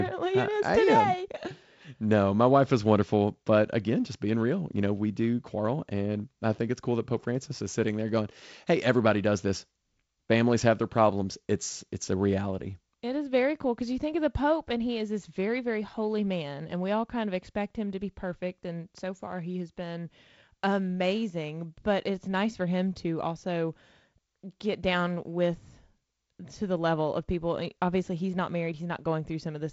Apparently it uh, is I, today. I no, my wife is wonderful, but again, just being real, you know, we do quarrel, and I think it's cool that Pope Francis is sitting there going, "Hey, everybody does this. Families have their problems. It's it's a reality." It is very cool because you think of the Pope, and he is this very very holy man, and we all kind of expect him to be perfect, and so far he has been amazing. But it's nice for him to also get down with to the level of people. Eh, obviously, he's not married, he's not going through some of this